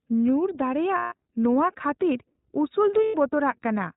ᱧᱩᱨ ᱫᱟᱲᱮᱭᱟᱜ ᱱᱚᱶᱟ ᱠᱷᱟᱹᱛᱤᱨ ᱩᱥᱩᱞ ᱫᱚᱧ ᱵᱚᱛᱚᱨᱟᱜ ᱠᱟᱱᱟ ᱾